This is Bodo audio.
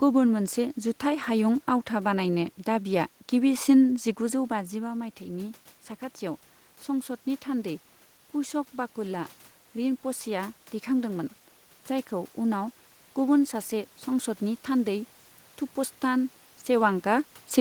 गुबुन मोनसे जुथाइ हायुं आवथा बानायने दाबिया गिबिसिन जिगुजौ बाजिबा मायथाइनि साखाथियाव संसदनि थान्दै कुश'क बाकुला रिनप'चेआ दैखांदोंमोन, जायखौ उनाव गुबुन सासे संसदनि थान्दै थुपस्तान चेवांगआ